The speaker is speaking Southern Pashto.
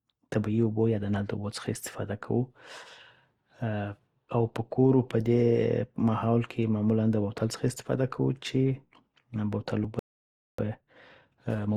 طبعی اوبو د نل د اوبو څخه استفاده کوو ا او په کور او په پدی محول کی معمولا د بوتل څخه استفاده کوو چی دبوتل اوبه